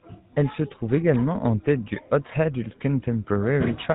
Elle se trouve également en tête du Hot Adult Contemporary